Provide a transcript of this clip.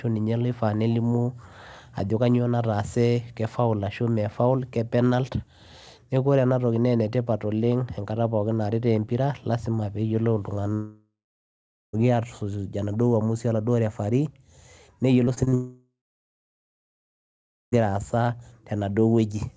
ninye loifaa nelimu ajo kanyio nataase ke foul ashu mee foul ke penalt neku ore enatoki naa enetipat oleng enkata pookin naaritae empira lasima peyiolou iltung'anak petumoki atusuj enaduo uamuzi oladuo referee neyiolou sininye nemegira aasa tenaduo wueji.